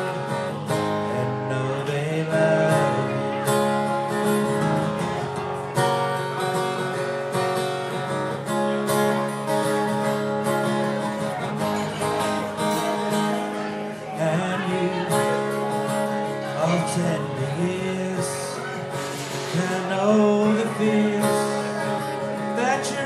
can years, and know the fears That your